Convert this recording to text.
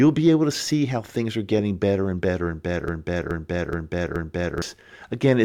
you'll be able to see how things are getting better and better and better. this, again, it's